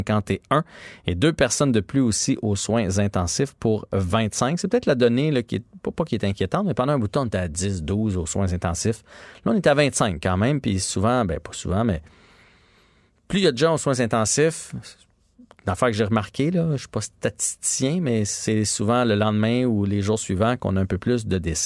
151 et deux personnes de plus aussi aux soins intensifs pour 25. C'est peut-être la donnée qui est pas, qui est inquiétante, mais pendant un bout de temps, on était à 10, 12 aux soins intensifs. Là, on est à 25 quand même, puis souvent, ben pas souvent, mais plus il y a de gens aux soins intensifs, l'affaire que j'ai remarqué, je ne suis pas statisticien, mais c'est souvent le lendemain ou les jours suivants qu'on a un peu plus de décès.